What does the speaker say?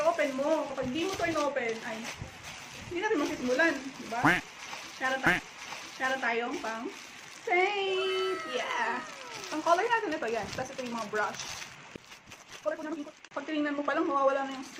i-open mo. Kapag di mo ito in-open, ay, hindi natin masisimulan. Di ba? Meron tayong pang paint. Yeah. Ang color natin ito, yan. Tapos ito yung mga brush. Color ko naman, pag tinignan mo palang, mawawala na yung